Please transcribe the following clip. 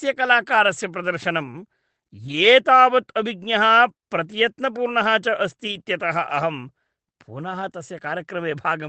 हास्यकलाकारस्य प्रदर्शनम् एतावत् अविज्ञः प्रतियत्नपूर्णः च अस्तीत्यतः अहं पुनः तस्य कार्यक्रमे भागं